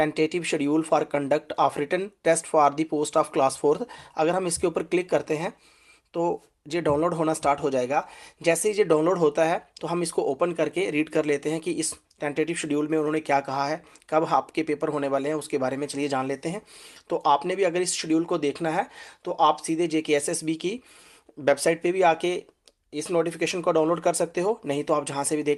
tentative schedule for conduct of written test for the post of class fourth अगर हम इसके ऊपर click करते हैं तो ये डाउनलोड होना स्टार्ट हो जाएगा जैसे ही ये डाउनलोड होता है तो हम इसको ओपन करके रीड कर लेते हैं कि इस टेंटेटिव शेड्यूल में उन्होंने क्या कहा है कब आपके पेपर होने वाले हैं उसके बारे में चलिए जान लेते हैं तो आपने भी अगर इस शेड्यूल को देखना है तो आप सीधे जे की वेबसाइट पर भी आके इस नोटिफिकेशन को डाउनलोड कर सकते हो नहीं तो आप जहाँ से भी देख